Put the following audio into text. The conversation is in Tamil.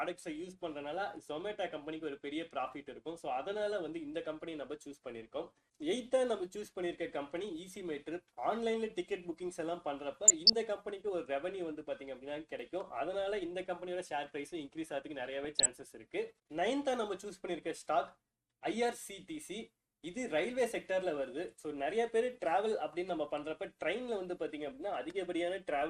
ப்ராடக்ட்ஸை யூஸ் பண்ணுறனால ஜொமேட்டோ கம்பெனிக்கு ஒரு பெரிய ப்ராஃபிட் இருக்கும் ஸோ அதனால வந்து இந்த கம்பெனியை நம்ம சூஸ் பண்ணியிருக்கோம் எயித்தாக நம்ம சூஸ் பண்ணியிருக்க கம்பெனி ஈஸி மேட்ரு ஆன்லைனில் டிக்கெட் புக்கிங்ஸ் எல்லாம் பண்ணுறப்ப இந்த கம்பெனிக்கு ஒரு ரெவன்யூ வந்து பார்த்தீங்க அப்படின்னா கிடைக்கும் அதனால இந்த கம்பெனியோட ஷேர் ப்ரைஸும் இன்க்ரீஸ் ஆகிறதுக்கு நிறையவே சான்சஸ் இருக்குது நைன்த்தாக நம்ம சூஸ் பண்ணியிருக்க ஸ்டாக் ஐஆர்சிடிசி இது ரயில்வே செக்டர்ல வருது ஸோ நிறைய பேர் டிராவல் அப்படின்னு நம்ம பண்றப்ப ட்ரெயின்ல வந்து பாத்தீங்க அப்படின்னா அதிகப்படியான டிராவல்ஸ்